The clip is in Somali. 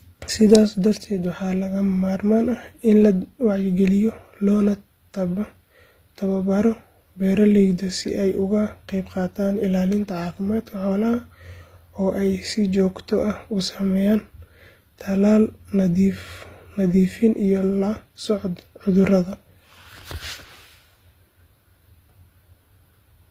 Sidaas darteed waa lagama maarmaan in la wacyigeliyo loona tababaro beeraleyda si ay uga qaybqaataan ilaalinta caafimaadka xoolahooda oo ay si joogto ah u sameeyaan tallaal, nadiifin iyo la socod cudurrada.